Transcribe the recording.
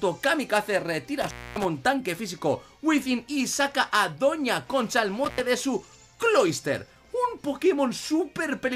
Kamikaze retira Pokémon tanque físico Within y saca a Doña Concha al mote de su Cloister. Un Pokémon súper